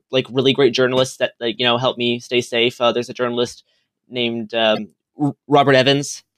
like really great journalists that that you know help me stay safe. Uh, there's a journalist named um, Robert Evans